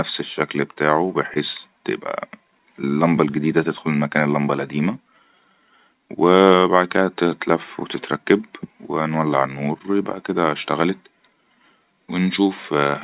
نفس الشكل بتاعه بحيس تبئا اللمبه الجديددة تدخل مكتن اللمبه الاديمه وووااءبعد كدا تتلف وتتركب وهنولع النور يبئا كدا اتشغلت ونشوف